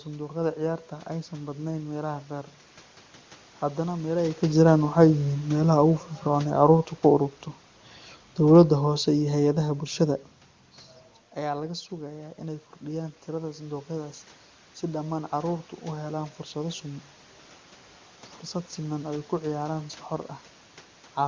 sanduuqyada ciyaarta aysan badnayn meelaha qaar, haddana meelaha ay ka jiraan waxay yihiin meelaha ugu firfircoon ee carruurtu ku ururto. Dowladda hoose iyo hay’adaha bulshada ayaa laga sugayaa inay kordhiyaan tirada sanduuqyadaas si dhammaan carruurtu u helaan fursad siman oo ay ku ciyaaraan si xor ah,